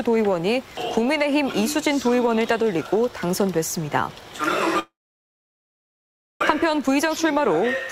도의원이 국민의힘 이수진 도의원을 따돌리고 당선됐습니다. 한편 부의장 출마로